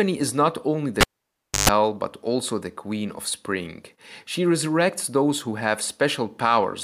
is not only the hell, but also the queen of spring. She resurrects those who have special powers